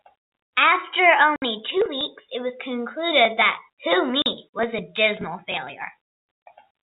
After only two weeks it was concluded that "Who Me" was a dismal failure.